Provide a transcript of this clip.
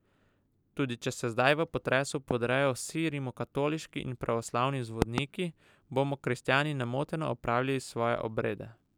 Tudi če se zdaj v potresu podprejo vsi rimokatoliški in pravoslavni zvoniki, bomo kristjani nemoteno opravljali svoje obrede.